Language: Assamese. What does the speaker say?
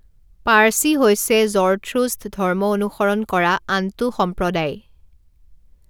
পাৰ্চী হৈছে জৰথ্ৰুষ্ট ধৰ্ম অনুসৰণ কৰা আনটো সম্প্ৰদায়।